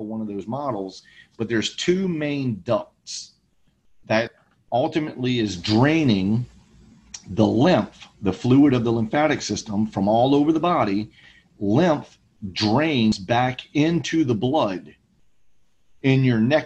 of one of those models, but there's two main ducts that ultimately is draining the lymph, the fluid of the lymphatic system from all over the body. Lymph drains back into the blood in your neck